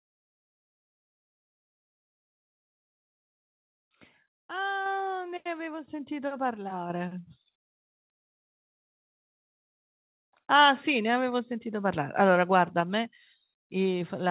Ah, ne avevo sentito parlare. Ah, sì, ne avevo sentito parlare. Allora, guarda, a me i- fa- la